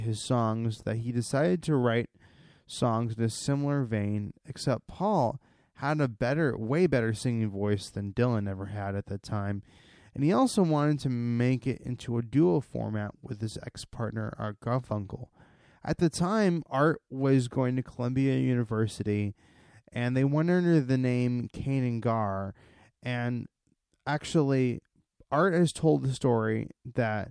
his songs that he decided to write songs in a similar vein, except Paul had a better, way better singing voice than Dylan ever had at that time. And he also wanted to make it into a duo format with his ex partner, Art Garfunkel. At the time, Art was going to Columbia University and they went under the name Kane and Garr. And actually, Art has told the story that